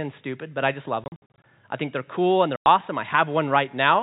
and stupid, but I just love them. I think they're cool and they're awesome. I have one right now.